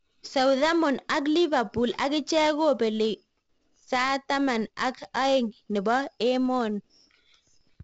Southmton ak Liverpool akichek kopeling' sa taman ak aen nepo emoon